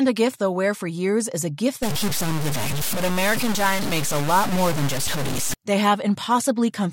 a gift they'll wear for years is a gift that keeps on giving. But American Giant makes a lot more than just hoodies. They have impossibly comfy